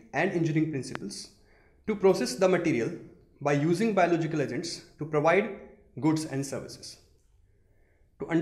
and engineering principles to process the material by using biological agents to provide goods and services. To